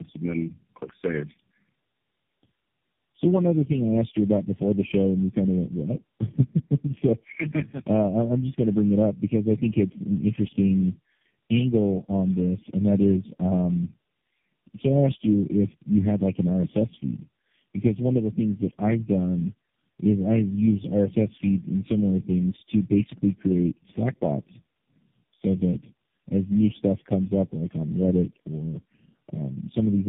and then click save so one other thing I asked you about before the show, and you kind of went, "What?" so uh, I'm just going to bring it up because I think it's an interesting angle on this, and that is um, so I asked you if you had like an RSS feed because one of the things that I've done is I've used RSS feeds and similar things to basically create Slack bots so that as new stuff comes up like on Reddit or um, some of these